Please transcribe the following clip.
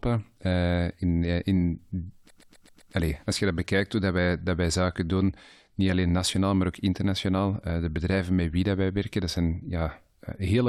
in, in, allez, als je dat bekijkt, hoe dat wij, dat wij zaken doen, niet alleen nationaal, maar ook internationaal. de bedrijven met wie dat wij werken, dat zijn ja, eh, hele